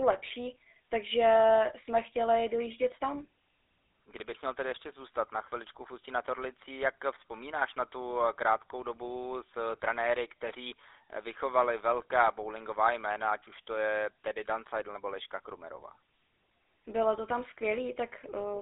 lepší, takže jsme chtěli dojíždět tam. Kdybych měl tedy ještě zůstat na chviličku v Ústí na Orlicí, jak vzpomínáš na tu krátkou dobu s trenéry, kteří vychovali velká bowlingová jména, ať už to je tedy Dan Seidl nebo Leška Krumerová? Bylo to tam skvělý, tak uh,